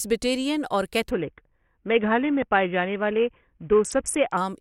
Presbyterian اور Catholic Meghalaya میں پائے جانے والے دو سب سے عام